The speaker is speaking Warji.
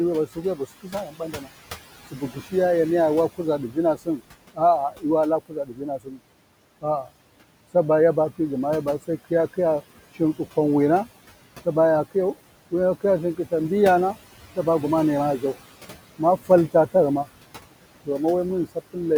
iyakhi-iyakai yabu sapaghin ɓandana subu gyishiya yaniya wa kuʒa ɗivinasin a,a hyi wala kuʒa ɗi vinasinu, a'a saba yaba, gma sai iya khiya shiki kwanuina taba ya khiyau, wuyan ya khiya ta shinƙi mbiyana, taba gwamana ma ʒhau, ma fal ca taghima, to ghama we munghi sapi